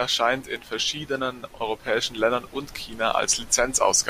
erscheint in verschiedenen europäischen Ländern und China als Lizenzausgabe.